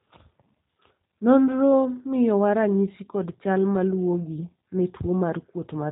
nonro miyowa ranyisi kod chal maluwogi ne tuo mar kuot mar